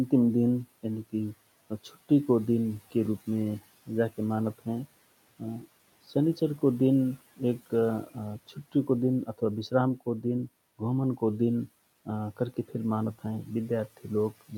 अन्तिम दिन यनिकि छुट्टिको दिन के रूपमे मानत हए । सनिचरको दिन छुट्टिको दिन वश्रामको दिन घुमनको दिन कहिके फिर मानत हए, विद्यार्थिलोग